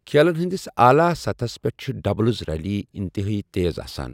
کھیلَن ہنٛدس اعلی سطحَس پٮ۪ٹھ چھِ ڈبلز ریلیہِ انتہٲئی تیز آسان۔